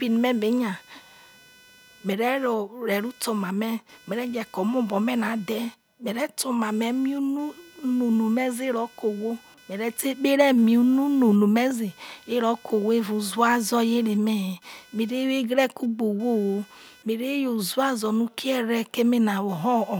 no me be nya re ro te om bo me na eidhi mere ta emamo eme unu no unu me ze ekpele eme unu no u nu me zehe ero ke ohoro evao uzuazo yere me he mere wo egre kugbe chwo mere yo uzuazono no ukeere woho